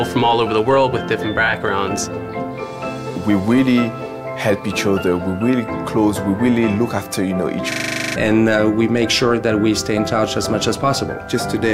from all over the world with different backgrounds. We really help each other, we really close, we really look after you know each And uh, we make sure that we stay in touch as much as possible. Just today